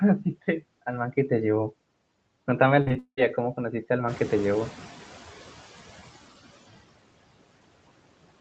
conociste al man que te llevó. Contame la historia de cómo conociste al man que te llevó.